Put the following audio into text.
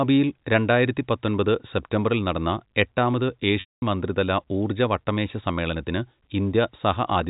അബുദാബിയിൽ രണ്ടായിരത്തി പത്തൊമ്പത് സെപ്റ്റംബറിൽ നടന്ന എട്ടാമത് ഏഷ്യൻ മന്ത്രിതല ഊർജ്ജ വട്ടമേശ സമ്മേളനത്തിന് ഇന്ത്യ സഹ